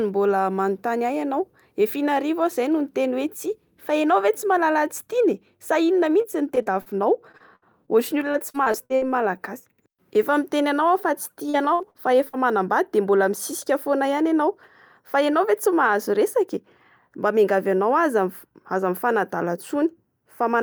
no mbola manotany ahy enao, efa in-arivo aho izay no niteny hoe tsia. Fa enao ve tsy mahalala tsy tina e? Sa inona miitsy no tadiavinao? Otran'ny olona tsy mahazo teny malagasy. Efa miteny anao aho fa tsy tia anao fa efa manambady de mbola misisika foana ihany enao. Fa enao ve tsy mahazo resaka e? Mba miangavy anao aho, aza mifa- aza mifanadala intsony fa